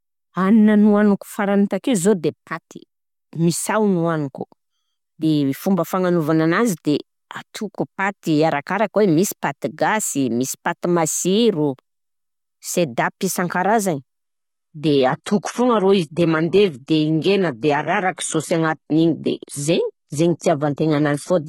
Hanina nohaniko farany takeo zao de paty, misao nohoaniko, de fomba fagnanaovagna ananzy de: atoko paty arakaraka hoe misy paty gasy, misy paty masiro, sedaap isan-karazagny, de atoko foana rô izy de mandevy, de engaina de araraky sôsy agnatiny igny de zaigny, zaigny itiavantegna ananzy foana